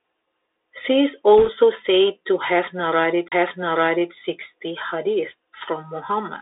She is also said to have narrated sixty "hadith" from Muhammad.